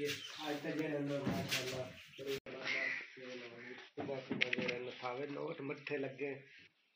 है अज तक जेड़ा ना माशाल्लाह सुबह सुबह जेड़ा ना सावे नोट मत्थे लगे